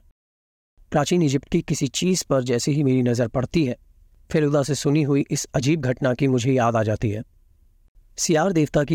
प्राचीन इजिप्ट की किसी चीज पर जैसे ही मेरी नजर पड़ती है उदा से सुनी हुई इस अजीब घटना की मुझे याद आ जाती है सियार देवता की